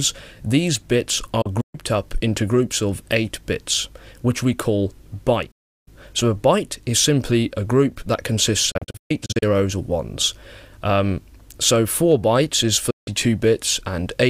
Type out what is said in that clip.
these bits are grouped up into groups of 8 bits, which we call bytes. So a byte is simply a group that consists out of 8 zeros or 1s. Um, so 4 bytes is 32 bits and